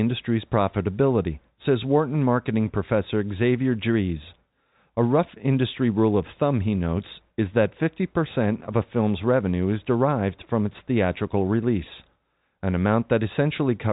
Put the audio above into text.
industry's profitability, says Wharton marketing professor Xavier Dreze. A rough industry rule of thumb, he notes, is that 50% of a film's revenue is derived from its theatrical release, an amount that essentially